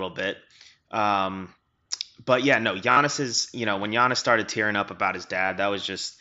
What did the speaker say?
bit. Um, but yeah, no, Giannis is, you know, when Giannis started tearing up about his dad, that was just,